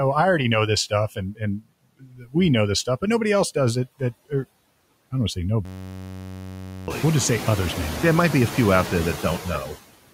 know I already know this stuff, and and we know this stuff, but nobody else does it. That or, er, I don't want to say nobody. Really, we'll just say others may not. There might be a few out there that don't know.